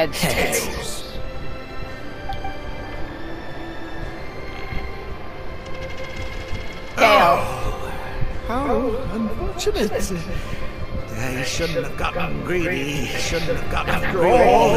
Heads. Heads. Oh, how unfortunate. They shouldn't have gotten greedy. After all,